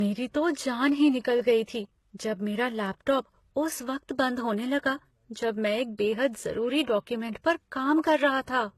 मेरी तो जान ही निकल गई थी जब मेरा लैपटॉप उस वक्त बंद होने लगा जब मैं एक बेहद ज़रूरी डॉक्यूमेंट पर काम कर रहा था।